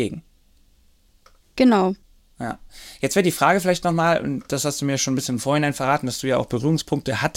entgegen. Genau. Ja. Jetzt wäre die Frage vielleicht nochmal, und das hast du mir schon ein bisschen vorhin verraten, dass du ja auch Berührungspunkte